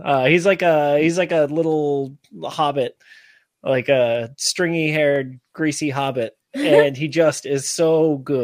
Uh, he's like a he's like a little hobbit, like a stringy haired, greasy hobbit, and he just is so good.